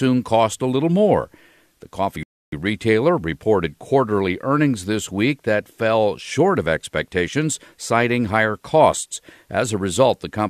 soon cost a little more. The coffee retailer reported quarterly earnings this week that fell short of expectations, citing higher costs. As a result, the